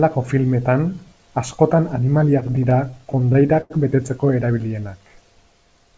bestelako filmetan, askotan animaliak dira kondairak betetzeko erabilienak.